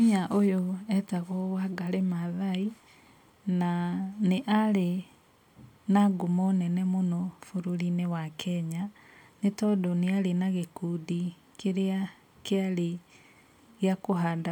ũyũ etagwo Wangarĩ Maathai, na nĩ arĩ na ngumo nene mũno bũrũri-inĩ wa Kenya, nĩ tondũ nĩ arĩ na gĩkundi kĩrĩa kĩarĩ gĩa kũhanda